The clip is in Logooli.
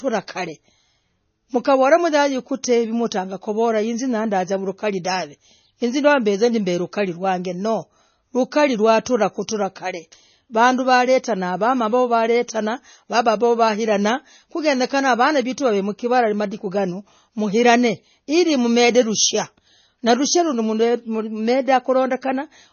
kar mkavolah moyai ukutevii nautagakuvolah hinz ndazia mlukarii dahv hinz ndambezahndii mb mlukarii mwang no! Lukari lwatrah kutrah kal vaduu walena mama vovoo waletanah mababah hovoo wailanah kugenyekana vanaa vetuu mvemkivahlah madikuu gano mwilaner ilii mm mend lushiaa na lushiaa nuu mdaa kulondekena